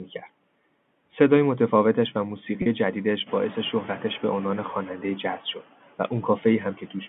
میکرد. صدای متفاوتش و موسیقی جدیدش باعث شهرتش به عنوان خواننده جز شد و اون کافه هم که توش